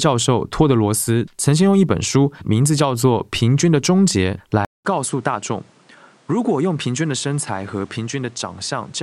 教授托德·罗斯曾经用一本书，名字叫做《平均的终结》，来告诉大众：如果用平均的身材和平均的长相这